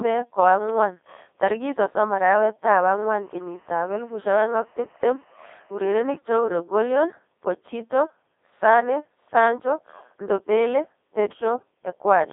chumbek koang'wan 30.04.2020: Reguilon, Pochettino, Sane, Sancho, Ndombele, Pedro, Edouard